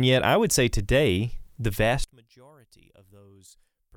yet I would say today the vast majority of those